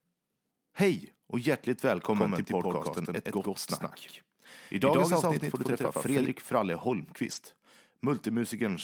Hej och hjärtligt välkommen till podcasten Ett gott snack. I dagens avsnitt får du träffa Fredrik Fralle Holmqvist, multimusikern